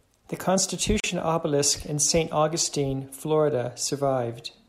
The Constitution Obelisk in Saint Augustine, Florida survived.